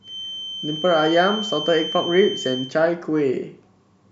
lemper ayam Salted Egg Pork Ribs and Chai Kueh